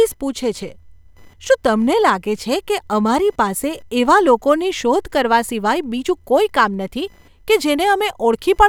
પૂછે છે, શું તમને લાગે છે કે અમારી પાસે એવા લોકોની શોધ કરવા સિવાય બીજું કોઈ કામ નથી કે જેને અમે ઓળખી